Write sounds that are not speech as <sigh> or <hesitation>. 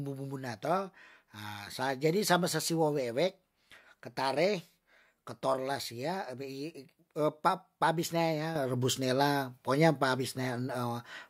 bumbu bumbu na toh, jadi sa be sesiwe wewek, ketare ketor lasia <unintelligible> pa bisnea rebus nela, pokoknya pa bis nea <hesitation>